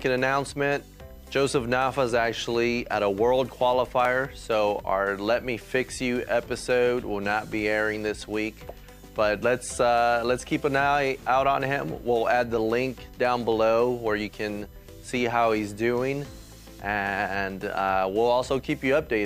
an announcement. Joseph Naffah is actually at a world qualifier, so our Let Me Fix You episode will not be airing this week. But let's uh, let's keep an eye out on him. We'll add the link down below where you can see how he's doing, and uh, we'll also keep you updated